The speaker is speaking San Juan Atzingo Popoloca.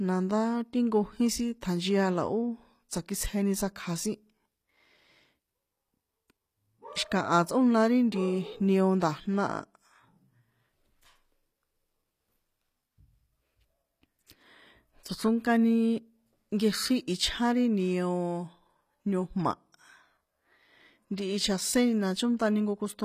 na ndá ti nkojín sin ṭjanchia la ó tsakitsjeni tsakja sin, xi̱kaha tsꞌóna ri nti nio nda̱jna a. Tsochronkani nkexrín ichján ri nio, niojma̱, ntihi chjaséni na chóndani nko